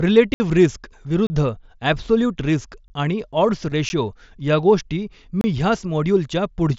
relative risk विरुद्ध absolute risk आणि odds ratio या गोष्टी मी ह्याच मॉड्यूलच्या पुढच्या